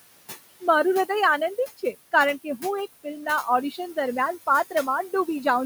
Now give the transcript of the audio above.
મારું હૃદય આનંદિત છે કારણ કે હું એક ફિલ્મના ઓડિશન દરમિયાન પાત્રમાં ડૂબી જાઉં